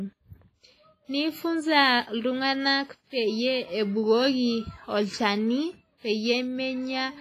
Nii funza iltung'anak peyie ebukoki olchani peyie menya